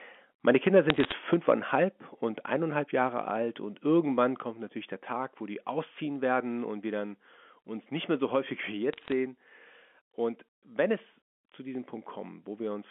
Meine Kinder sind jetzt fünfeinhalb und eineinhalb Jahre alt und irgendwann kommt natürlich der Tag, wo die ausziehen werden und wir dann uns nicht mehr so häufig wie jetzt sehen. Und wenn es zu diesem Punkt kommt, wo wir uns